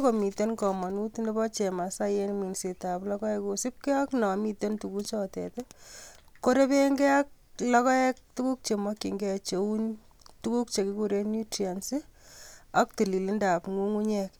komiten kamanut nebo chemsai en minsetab logoek kosipke ak nomiten tuguchetet, korepenge ak logoek tuguk che makyinge cheu tuguk che kigiren nutrients, ak tililindab ngungunyek.